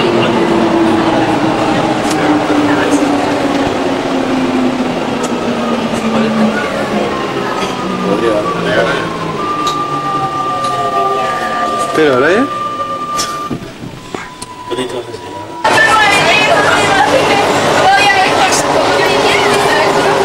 Super-Aranha